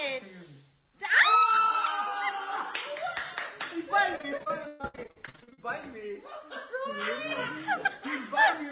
it. He bite me. He bite me. He bite me. He bite me